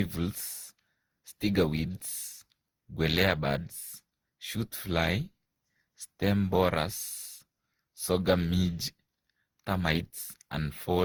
Weevils, Striga weed, quelea birds, shoot fly, Stem borers, Sorghum midge, termites and Fall